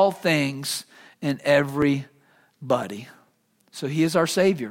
things and everybody. So He is our Savior.